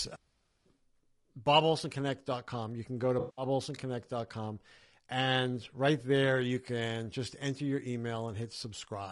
bobolsonconnect.com. You can go to bobolsonconnect.com and right there you can just enter your email and hit subscribe.